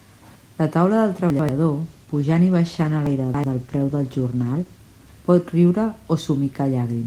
La taula del treballador, pujant i baixant a l'aire del preu del jornal, pot riure o somicar llàgrima.